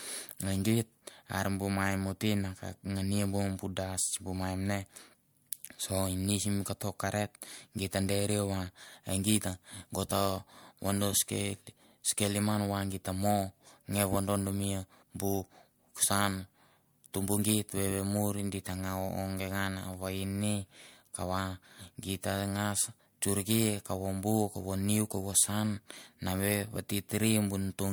e geit ar bu mai mo te ngania bu das sibu mai mene. So ini sim kato kerot gita deri va e geit go ta vado skel skelim ngan va gi ta mo nge vododomia bu saun tumbu git vevemuir git tanga onge ngan a vain ni kava gi ta ngas tsorkia kovo bu, kovo niu, kovo sa an na ve vititiria bu n'tu